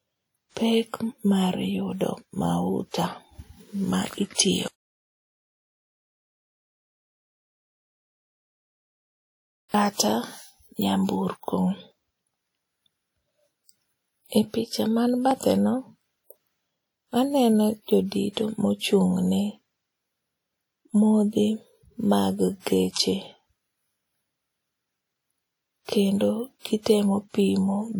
pek mar yudo mauta ma itiyo kata nyamburko. E picha man bathe no, aneno jodito ma ochung'ne modhi mag geche, kendo gitemo pimo